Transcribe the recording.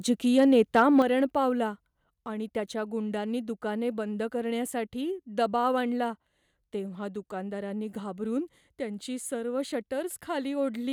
राजकीय नेता मरण पावला आणि त्याच्या गुंडांनी दुकाने बंद करण्यासाठी दबाव आणला तेव्हा दुकानदारांनी घाबरून त्यांची सर्व शटर्स खाली ओढली.